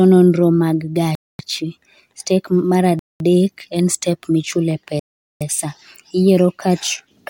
nonro mag gachi. Step mar adek en step michule pesa. Iyiero kach